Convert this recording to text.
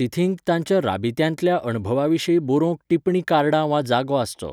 अतिथींक तांच्या राबित्यांतल्या अणभवा विशीं बरोवंक टिप्पणी कार्डां वा जागो आसचो.